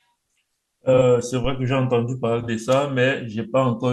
Euh, c'est vrai que j'ai entendu parler de ça, mais j'ai pas encore eu